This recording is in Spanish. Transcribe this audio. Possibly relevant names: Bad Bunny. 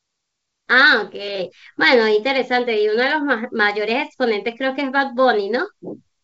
Ah, ok. Bueno, interesante. Y uno de los ma- mayores exponentes creo que es Bad Bunny, ¿no?